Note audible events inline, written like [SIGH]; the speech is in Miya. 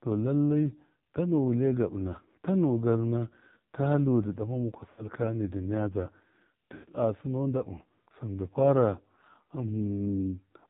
tɔ lallai tanu lai gabɨna, tanu garna talu dɨ ɗɨma mukwa sal kani di nayadza tɨn a sɨno ndaɓɨsṫn dɨ fara [HESITATION]